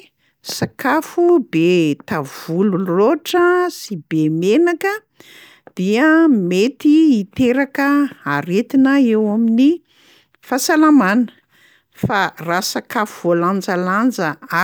sakafo be tavolo loatra sy be menaka dia mety hiteraka aretina eo amin'ny fahasalamana, fa raha sakafo voalanjalanja